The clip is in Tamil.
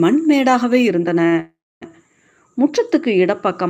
மண்மேடாகவே இருந்தன முற்றத்துக்கு இடப்பக்கமாக